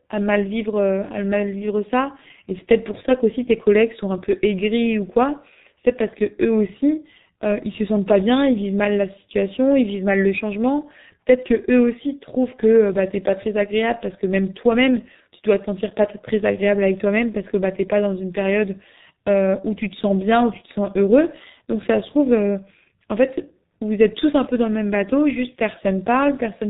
à mal vivre, euh, à mal vivre ça. Et c'est peut-être pour ça qu'aussi tes collègues sont un peu aigris ou quoi. C'est peut-être parce que eux aussi euh, ils se sentent pas bien, ils vivent mal la situation, ils vivent mal le changement. Peut-être que eux aussi trouvent que euh, bah, t'es pas très agréable parce que même toi-même, tu dois te sentir pas t- très agréable avec toi-même parce que bah, t'es pas dans une période euh, où tu te sens bien, où tu te sens heureux. Donc ça se trouve, euh, en fait, vous êtes tous un peu dans le même bateau, juste personne parle, personne